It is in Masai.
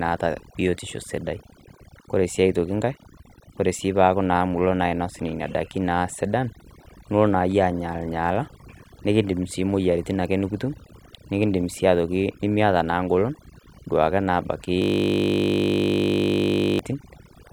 oota biotisho sidai. Ore sii aitoki enkae ore piilo aaku miinos nena ndaiki sidan ilo ainyaalinyaala naa ikidim muoyaritin nikitum amu miata naa engolon muoyaritin